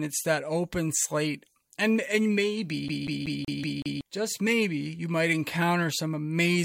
it's that open slate and and maybe just maybe you might encounter some amazing